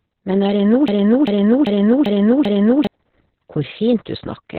Men når jeg nu Hvor fint du snakker.